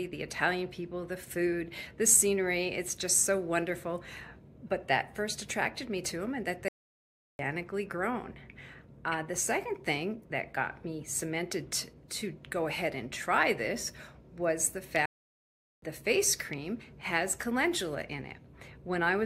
the Italian people, the food, the scenery, it's just so wonderful. But that first attracted me to them and that they organically grown. Uh, the second thing that got me cemented to go ahead and try this was the fact the face cream has calendula in it. When I was